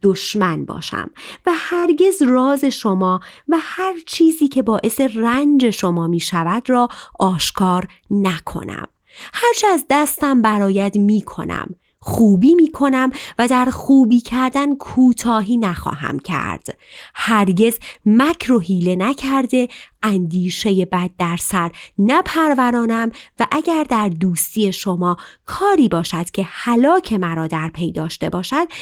دشمن باشم و هرگز راز شما و هر چیزی که باعث رنج شما می شود را آشکار نکنم هرچه از دستم برایت می کنم خوبی می کنم و در خوبی کردن کوتاهی نخواهم کرد هرگز مکر و حیله نکرده اندیشه بد در سر نپرورانم و اگر در دوستی شما کاری باشد که هلاک مرا در پی داشته باشد